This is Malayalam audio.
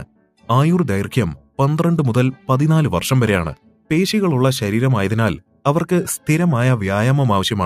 ആയുർ ദൈർഘ്യം പന്ത്രണ്ട് മുതൽ പതിനാല് വർഷം വരെയാണ് പേശികളുള്ള ശരീരമായതിനാൽ അവർക്ക് സ്ഥിരമായ വ്യായാമം ആവശ്യമാണ്